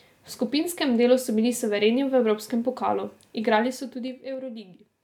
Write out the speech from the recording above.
V skupinskem delu so bili suvereni v evropskem pokalu, igrali so tudi v evroligi.